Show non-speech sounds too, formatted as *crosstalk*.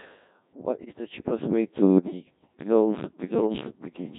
what is the cheapest way to The Girls *unintelligible*